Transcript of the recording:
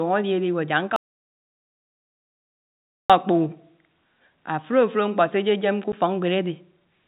ámàná ádiwo nà ñka àkpòhò Áfró-àfró mkpọ́ séjém Kúfọ̀k ñwed ádè